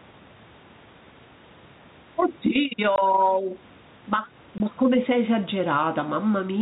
Oddio, ma, ma come sei esagerata, mamma